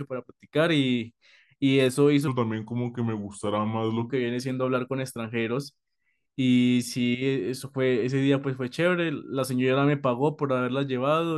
para practicar y, y eso hizo también como que me gustara más lo que viene siendo hablar con extranjeros. Y sí, eso fue, ese día pues fue chévere. La señora me pagó por haberla llevado